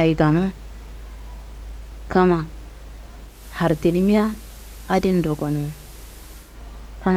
hayiganu n, kamma hardinima adin do gonun. Kuna